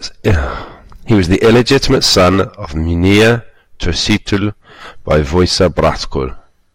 illegitimate son of Mihnea Turcitul by Voica Bratcul.